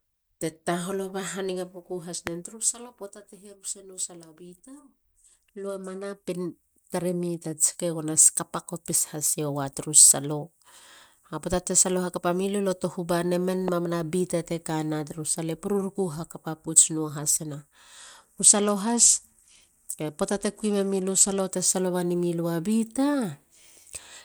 Taholo hanigantoa hasina. tru salo. poata te heru hase no sala bita. lue ma napin tare mi tats ke gona skapa kopis has ma tru salo. A poata te salo hakapa milu. lo tohu banemen. mamana bite kana tru salo e pururuku hakapa pouts nuahasina. U salo has. a poata te kui memilu salo te salo bane milu a bita.